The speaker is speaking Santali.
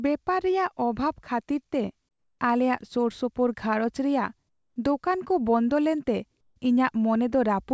ᱵᱮᱯᱟᱨ ᱨᱮᱭᱟᱜ ᱚᱵᱷᱟᱵᱽ ᱠᱷᱟᱹᱛᱤᱨᱛᱮ ᱟᱞᱮᱭᱟᱜ ᱥᱳᱨᱥᱳᱯᱳᱨ ᱜᱷᱟᱨᱚᱸᱡᱽ ᱨᱮᱭᱟᱜ ᱫᱳᱠᱟᱱ ᱠᱚ ᱵᱚᱱᱫᱚ ᱞᱮᱱᱛᱮ ᱤᱧᱟᱹᱜ ᱢᱚᱱᱮ ᱫᱚ ᱨᱟᱹᱯᱩᱫ